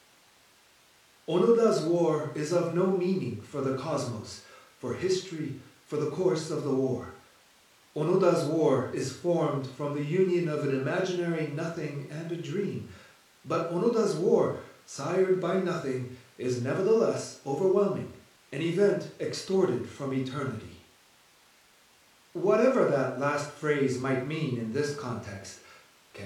Onoda's war is of no meaning for the cosmos, for history, for the course of the war. Onoda's war is formed from the union of an imaginary nothing and a dream, but Onoda's war, sired by nothing, is nevertheless overwhelming, an event extorted from eternity. Whatever that last phrase might mean in this context,